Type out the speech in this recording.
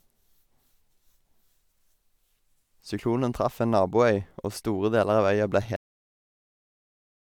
Syklonen traff en naboøy, og store deler av øya ble